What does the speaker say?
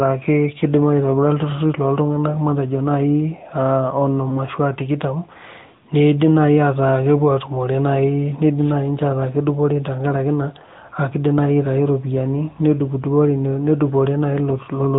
aitobira ilturhurhi looltunganak matejo nai aa onom ashu aa tikitam neidim nai ataa kepuo atumore neidim nai ninje ataa kedupore lelo